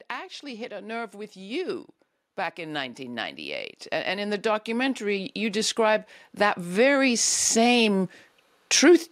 actually hit a nerve with you back in 1998. And in the documentary, you describe that very same truth